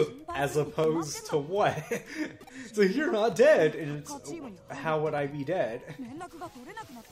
as opposed to what So you're not dead and it's how would I be dead